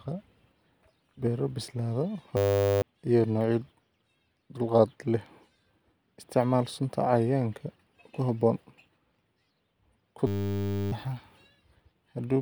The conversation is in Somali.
beero bislaada hore iyo noocyo dulqaad leh, isticmaal sunta cayayaanka ku habboon, ku madaxa hadhuudhka